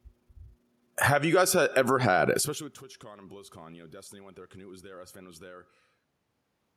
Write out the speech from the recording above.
have you guys ever had, especially with TwitchCon and BlizzCon, you know, Destiny went there, Knut was there, Esfand was there.